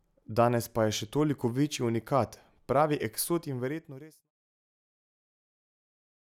Danes pa je še toliko večji unikat, pravi eksot in verjetno res najbolj poseben in redek